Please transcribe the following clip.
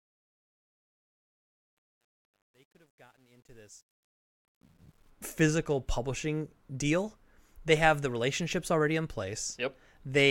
funny you said that because I think that was a huge miss for them. They could have gotten into this physical publishing deal. They have the relationships already in place. Yep. They